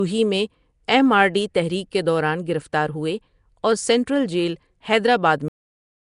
جوہی میں M RD تحریک کے دوران گرفتار ہوئے اور سینٹرل جیل حیدر آباد میں